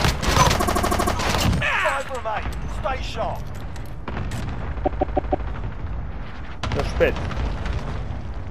Još pet.